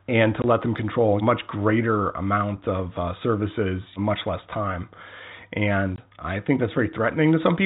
and to let them control a much greater amount of uh, services, much less time. And I think that's very threatening to some